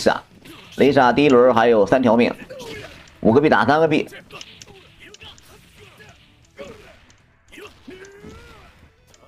Lisa 第一轮还有三条命，五个币打三个币。